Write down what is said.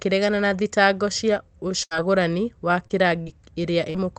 akĩregana na thitango cia ũcagũrani wa kĩrangi iria